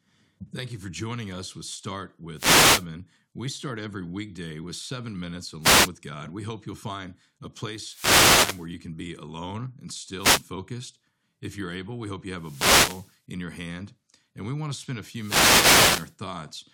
Thank you for joining us with Start with Seven. We start every weekday with seven minutes alone with God. We hope you'll find a place in a time where you can be alone and still and focused. If you're able, we hope you have a Bible in your hand. And we want to spend a few minutes fixing our thoughts